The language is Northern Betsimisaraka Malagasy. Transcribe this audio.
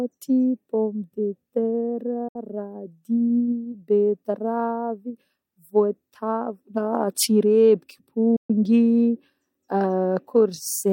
pomme de terre, radis, betiravy, voatavo na atsirebiky, pongy,